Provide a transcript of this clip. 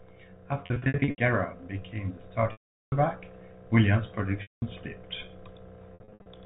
After David Garrard became the starting quarterback, Williams' production slipped.